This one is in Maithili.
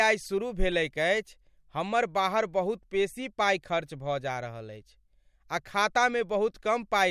सुरुह भेलैक अछि, हमर बाहर बहुत बेसी पाई खर्च भऽ जा रहल छी आ खातामे बहुत कम पाइ